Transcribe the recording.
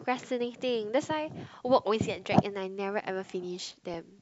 procrastinating that's why work always get dragged and I never ever finish them